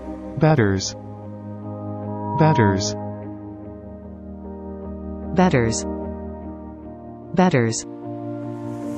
betters betters betters betters